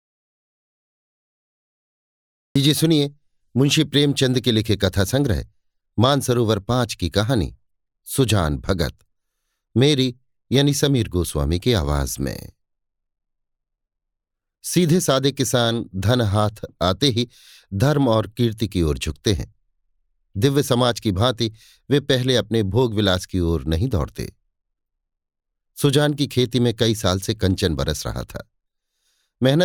लीजिए सुनिए मुंशी प्रेमचंद के लिखे कथा संग्रह मानसरोवर पांच की कहानी सुजान भगत मेरी यानी समीर गोस्वामी की आवाज में सीधे सादे किसान धन हाथ आते ही धर्म और कीर्ति की ओर झुकते हैं दिव्य समाज की भांति वे पहले अपने भोग विलास की ओर नहीं दौड़ते सुजान की खेती में कई साल से कंचन बरस रहा था मेहनत